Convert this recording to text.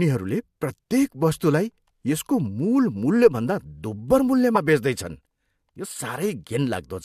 उनीहरूले प्रत्येक वस्तुलाई यसको मूल मूल्यभन्दा दोब्बर मूल्यमा बेच्दैछन्। यो साह्रै घिनलाग्दो